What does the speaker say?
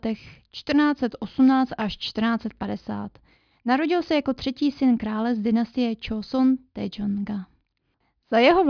letech 1418 až 1450. Narodil se jako třetí syn krále z dynastie Choson Tejonga. Za jeho